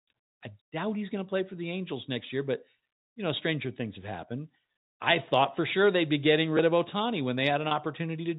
I doubt he's going to play for the Angels next year, but, you know, stranger things have happened. I thought for sure they'd be getting rid of Ohtani when they had an opportunity to